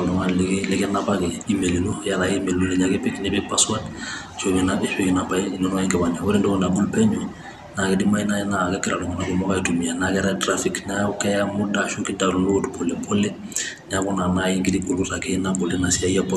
oltungani likinapaki email, ino, naaa ninye ake ipik, nipik password .nipik inamba inonok enkipande.